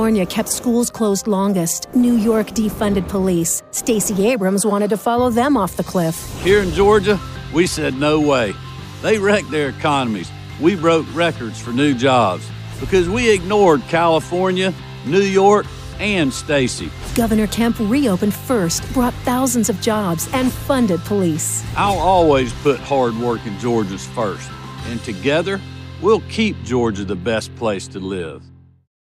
kept schools closed longest. New York defunded police. Stacey Abrams wanted to follow them off the cliff. Here in Georgia, we said no way. They wrecked their economies. We broke records for new jobs because we ignored California, New York, and Stacey. Governor Kemp reopened first, brought thousands of jobs, and funded police. I'll always put hardworking Georgians first, and together, we'll keep Georgia the best place to live.